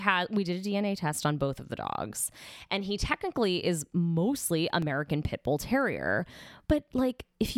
had we did a DNA test on both of the dogs and he technically is mostly American pit bull terrier but like if